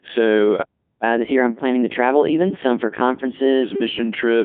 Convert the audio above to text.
So uh, this year I'm planning to travel even, some for conferences, mission trips.